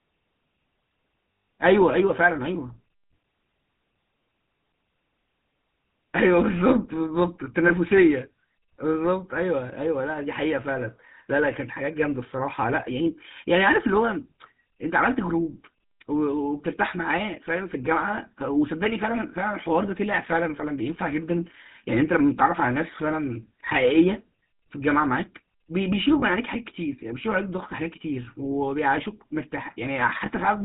ايوه ايوه فعلا ايوه ايوه بالظبط بالظبط التنافسيه بالظبط ايوه ايوه لا دي حقيقه فعلا لا لا كانت حاجات جامده الصراحه لا يعني يعني عارف اللي هو انت عملت جروب و- وبترتاح معاه فاهم في الجامعه وصدقني فعلا فعلا الحوار ده طلع فعلا فعلا بينفع جدا يعني انت لما بتتعرف على ناس فعلا حقيقيه في الجامعه معاك بي- بيشيلوا من عليك حاجات كتير يعني بيشيلوا عليك ضغط حاجات كتير وبيعيشوك مرتاح يعني حتى ساعات